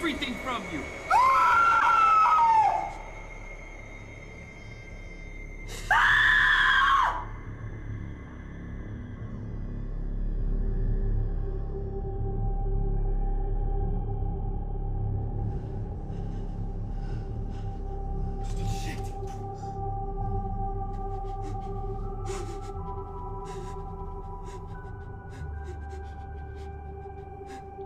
everything from you.